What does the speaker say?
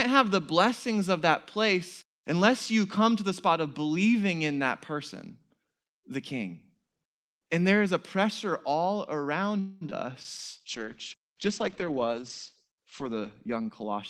have the blessings of that place unless you come to the spot of believing in that person, the king. And there is a pressure all around us, church, just like there was for the young Colossian